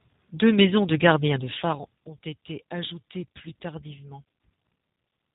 Deux maisons de gardien de phare ont été ajoutées plus tardivement.